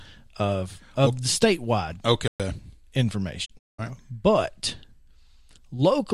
of of the statewide okay information. All right, know. but locally,